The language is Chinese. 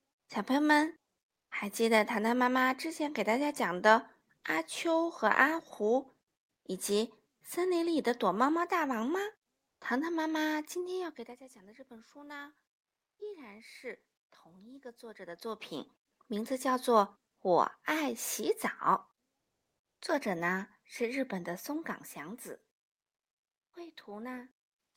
小朋友们，还记得糖糖妈妈之前给大家讲的《阿秋和阿胡》，以及森林里的躲猫猫大王吗？糖糖妈妈今天要给大家讲的这本书呢，依然是同一个作者的作品，名字叫做《我爱洗澡》。作者呢是日本的松冈祥子，绘图呢